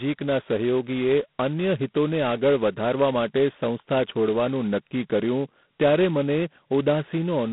નજીકના સહયોગીએ અન્ય હિતોને આગળ વધારવા માટે સંસ્થા છોડવાનું નક્કી કર્યું ત્યારે મને ઉદાસીનો